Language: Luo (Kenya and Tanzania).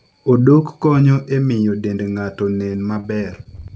Odok konyo e miyo dend ng'ato nen maber.